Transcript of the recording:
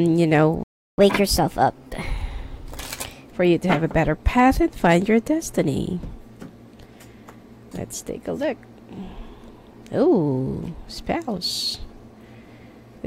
you know, wake yourself up for you to have a better path and find your destiny. Let's take a look. Oh, spouse.